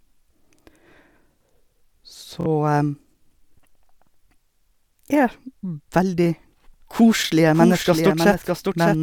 Så Er veldig koselige mennesker, stort sett, men...